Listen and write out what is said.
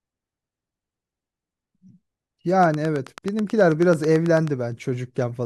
Yani evet benimkiler biraz evlendi ben çocukken falan